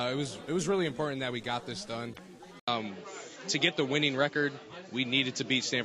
it was it was really important that we got this done. Um, to get the winning record, we needed to beat Stamford